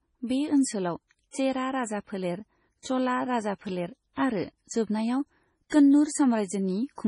बे ओनसोलाव चेरा राजाफोलेर, च'ला राजाफोलेर आरो जोबनायाव कन्नूर साम्रायजोनि